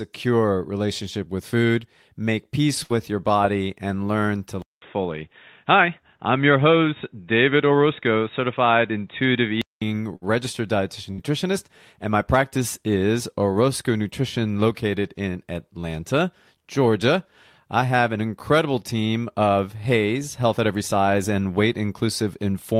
secure relationship with food, make peace with your body, and learn to live fully. Hi, I'm your host, David Orozco, certified intuitive eating registered dietitian nutritionist, and my practice is Orozco Nutrition located in Atlanta, Georgia. I have an incredible team of HAES, Health at Every Size, and Weight Inclusive informed